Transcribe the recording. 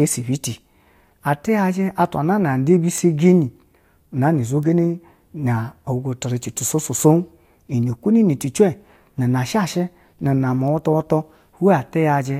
sesibiti, atwa yaji atwa nana ada ibesegeni nana zhegeni na turace sho sho showo iyi na kuni na te ce na sha shi na my na mu uwutu wutu hwan tiyaji